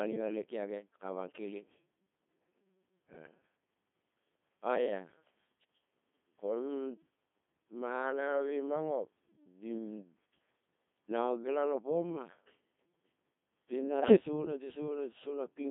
banima le kiage ka bankele oia koing manave be mongo bing nanga gelalo pom-ma, ping nate sona natesona natesona ping